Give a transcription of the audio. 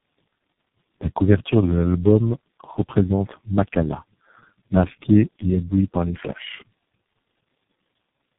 La couverture de l'album représente Makala, masqué et ébloui par les flashes.